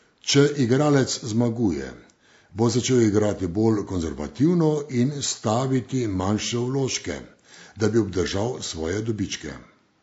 Če igralec zmaguje, bo začel igrati bolj konservativno in staviti manjše vložke, da bi obdržal svoje dobičke.